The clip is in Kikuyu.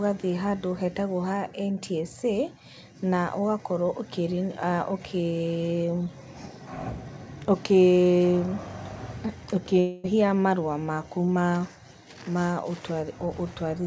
ũgathiĩ handũ hetagwo ha NTSA, na ũgakorwo ukĩerũhia marũa maku ma ũtwarithia